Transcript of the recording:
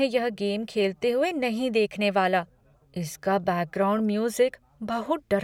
यह गेम खेलते हुए नहीं देखने वाला। इसका बैकग्राउंड म्यूज़िक बहुत